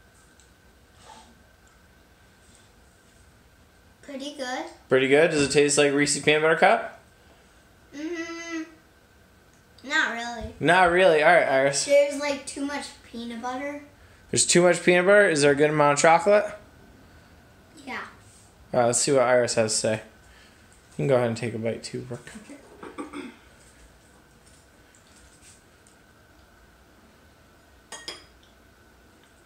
Pretty good. Pretty good. Does it taste like Reese's peanut butter cup? really. Not really. All right, Iris. There's like too much peanut butter. There's too much peanut butter. Is there a good amount of chocolate? Yeah. All right, let's see what Iris has to say. You can go ahead and take a bite too, Brooke.